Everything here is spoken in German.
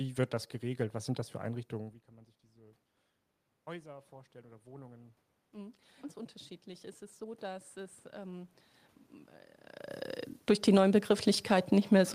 wie wird das geregelt? Was sind das für Einrichtungen? Wie kann man sich diese Häuser vorstellen oder Wohnungen? Mhm. ganz unterschiedlich. Es ist so, dass es ähm, äh, durch die neuen Begrifflichkeiten nicht mehr so